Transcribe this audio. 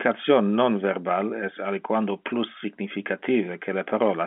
communication non verbal es aliquando plus significative que le parolas